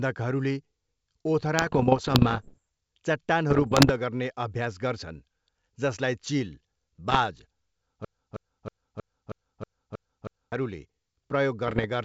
प्रबन्धकहरूले ओथराको मौसममा चट्टानहरू बन्द गर्ने अभ्यास गर्छन् जसलाई चिल, बाज चराहरूले प्रयोग गर्ने